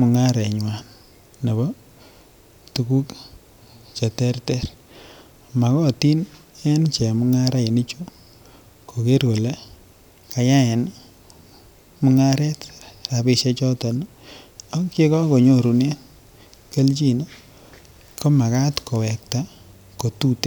mungarenywan nebo tuguk che terter. Makotin en che mungarainik ichu koger kole kayaen mungaret rabishek choton ii ak ye kogonyorunen kelchin ko makat kiwekta ko tuten